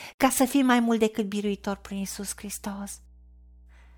ca să fim mai mult decât biruitor prin Isus Hristos.